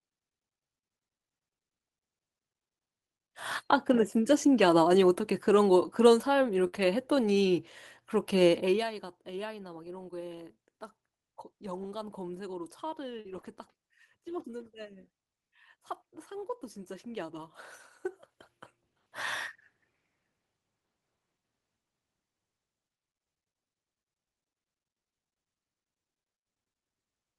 아, 근데 진짜 신기하다. 아니, 어떻게 그런 거, 그런 삶 이렇게 했더니, 그렇게 AI가, AI나 막 이런 거에 딱 거- 연관 검색어로 차를 이렇게 딱 집어넣는데, 사, 산 것도 진짜 신기하다.